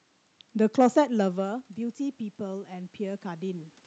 The Closet Lover Beauty People and Pierre Cardin